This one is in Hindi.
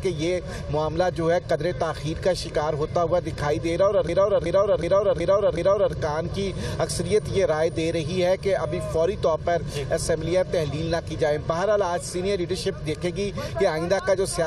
कि ये मामला जो है कदर तखीर का शिकार होता हुआ दिखाई दे रहा और अरकान की अक्सरियत ये राय दे रही है कि अभी फौरी तौर पर असम्बलियाँ तहलील ना की जाएँ बहरहाल आज सीनियर लीडरशिप देखेगी कि आइंदा का जो